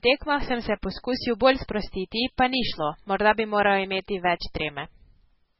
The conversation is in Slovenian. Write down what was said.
tekmah sem se poskusil bolj sprostiti, pa ni šlo, morda bi moral imeti več treme ...